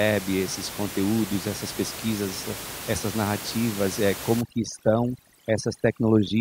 recebe esses conteúdos, essas pesquisas, essas narrativas, é, como que estão essas tecnologias